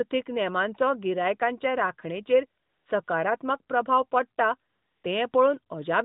अर्थीक नेमांचो गिरायकांचे राखणेचेर सकारात्मक प्रभाव पडटा तें पळोवन अजाप